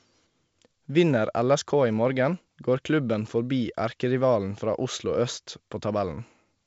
Vinner LSK i morgen, går klubben forbi erkerivalen fra Oslo øst på tabellen.